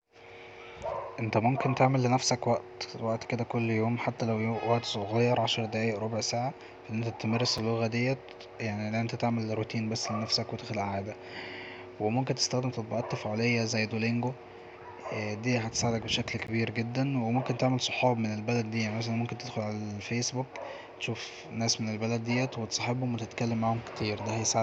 انت ممكن تعمل لنفسك وقت وقت كده كل يوم حتى لو وقت صغير عشر دقايق ربع ساعة أن انت تمارس اللغة دي يعني أن انت تعمل روتين بس لنفسك وتخلق عادة وممكن تستخدم تطبيقات تفاعلية زي دولينجو دي هتساعدك بشكل كبير جدا وممكن تعمل صحاب من البلد دي يعني مثلا ممكن تدخل على الفيس بوك تشوف ناس من البلد دي وتصاحيهم وتتكلم معاهم كتير دا هيساعدك